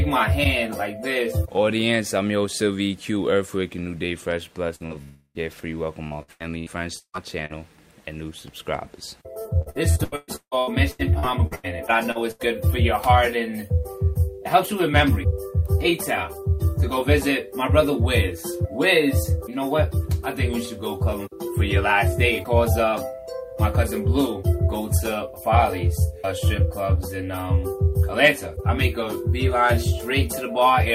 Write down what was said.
my hand like this. Audience, I'm your CilverEQ, Earthquake, new day, fresh, blessing, love, carefree. Welcome all family, friends to my channel, and new subscribers. This story is called Mission Pomegranate. I know it's good for your heart and it helps you with memory. A-Town, to go visit my brother Wiz. Wiz, you know what? I think we should go call him for your last date. calls up my cousin Blue go to Follies, uh, strip clubs in um, Atlanta. I make a beeline straight to the bar